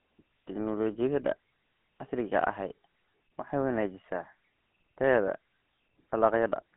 Tignoolajiyada casriga ahi waxay wanaajisaa tayada dalagyada.